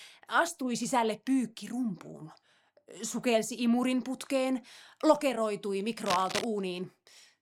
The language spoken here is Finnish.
astui sisälle pyykkirumpuun – sukelsi imurin putkeen, lokeroitui uuniin.